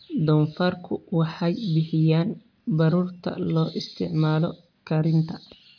Doofaarku waxay bixiyaan baruurta loo isticmaalo karinta.